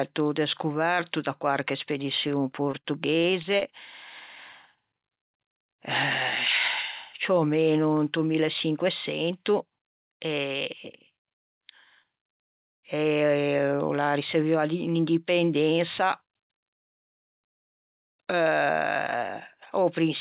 stæto descoverto da quarche spediçion portoghise ciù o meno into milleçinquesento e o l'à riçevuo l'indipendensa a-o